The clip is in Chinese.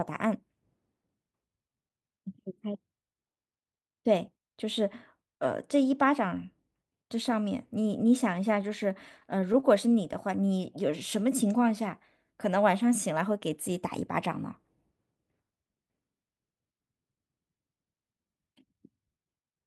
答案。对，就是呃，这一巴掌这上面，你你想一下，就是呃，如果是你的话，你有什么情况下可能晚上醒来会给自己打一巴掌呢？